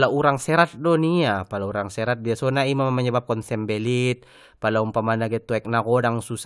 urang serat do ningia pala urang serat biasona ima manyebabkon sembelit pala umpamana get tu aek na godang